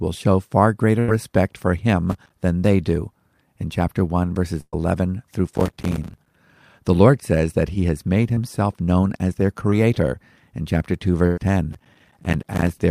will show far greater respect for him than they do. In chapter 1, verses 11 through 14. The Lord says that He has made Himself known as their Creator in chapter 2, verse 10, and as their